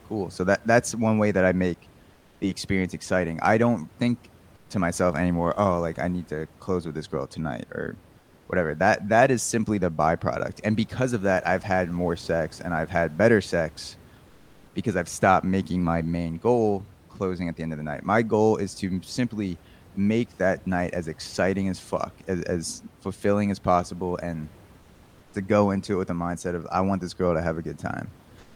cool so that that's one way that i make the experience exciting i don't think to myself anymore oh like i need to close with this girl tonight or whatever that that is simply the byproduct and because of that i've had more sex and i've had better sex because i've stopped making my main goal closing at the end of the night my goal is to simply make that night as exciting as fuck, as, as fulfilling as possible, and to go into it with the mindset of I want this girl to have a good time.